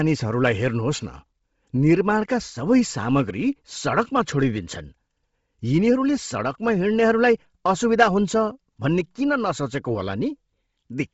मानिसहरूलाई हेर्नुहोस् न, निर्माणका सबै सामग्री सडकमा छोडिदिन्छन्। यिनीहरूले सडकमा हिँड्नेहरूलाई असुविधा हुन्छ भन्ने किन नसोचेको होला नि? दिक्क